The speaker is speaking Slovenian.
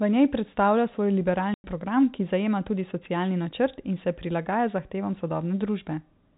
V njej predstavlja svoj liberalni program, ki zajema tudi socialni načrt in se prilagaja zahtevam sodobne družbe.